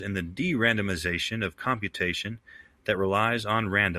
in the de-randomization of computation that relies on